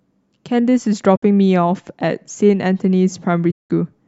Kandice is dropping me off at Saint Anthony's Primary School